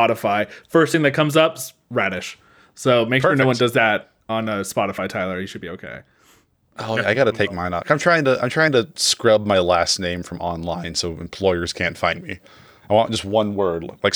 Spotify. First thing that comes up, is radish. So make Perfect. sure no one does that on uh, Spotify, Tyler. You should be okay. Oh, I gotta take mine off. I'm trying to. I'm trying to scrub my last name from online so employers can't find me. I want just one word, like